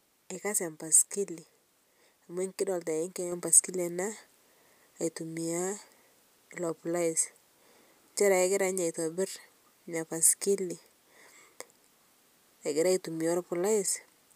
eikasee mpaiskili amu kidolita ee nkeju empaskili ana aitumia ilo pliers nchere egira ninyee aitibir inia paskilii egira aitumia lplais